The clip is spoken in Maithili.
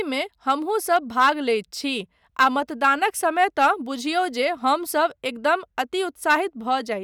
ओहिमे हमहुँसब भाग लैत छी आ मतदानक समय तँ बुझिऔ जे हमसब एकदम अति उत्साहित भऽ जाइत